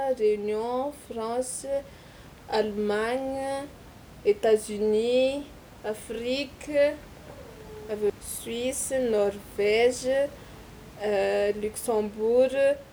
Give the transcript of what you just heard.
Réunion, France, Allemagne, États-Unis, Afrique, avy eo Suisse, Norvège, Luxembourg,